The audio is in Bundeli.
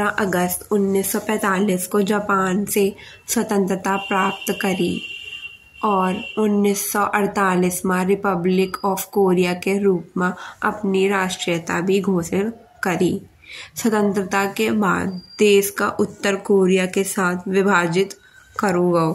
अगस्त उन्नीस सौ पैंतालीस को जापान से स्वतंत्रता प्राप्त करी। और उन्नीस सौ अड़तालीस मा रिपब्लिक ऑफ कोरिया के रूप मा अपनी राष्ट्रीयता भी घोषित करी। स्वतंत्रता के बाद देश का उत्तर कोरिया के साथ विभाजित करो गाओ।